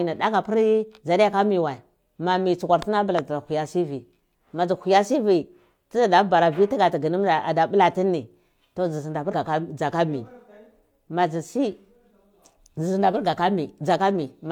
ni kur pir dzadiyaka mi wai ma mi tsukwar tini abula dzu huya sivi ma dzi huya sivi du dzata bara vi tiga ti gu nnumghueh ada bulatinini to gi zindi apir dzaka mi ma dzi si gu sindi apir gah ka mi